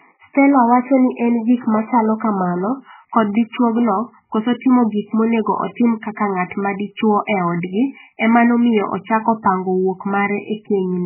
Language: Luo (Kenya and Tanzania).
Stella wacho ni en gik ma chalo kamano ,kod dichuogno koso timo gik monego otim kaka ng'at ma dichuo e odgi,e mano miyo ochako pango wuok mare e kenyno.